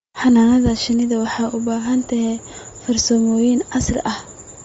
Xannaanada shinnidu waxay u baahan tahay farsamooyin casri ah.